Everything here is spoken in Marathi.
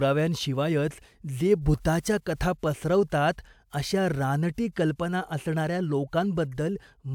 पुराव्यांशिवायच जे भुताच्या कथा पसरवतात अशा रानटी कल्पना असणाऱ्या लोकांबद्दल